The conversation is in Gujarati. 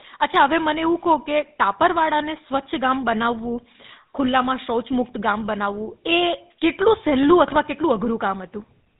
અચ્છા હવે મને એવું કહો કે ટાપરવાડાને સ્વચ્છ ગામ બનાવવું ખુલ્લામાં શૌચ મુક્ત ગામ બનાવવું એ કેટલું સહેલું અથવા કેટલું અઘરું કામ હતું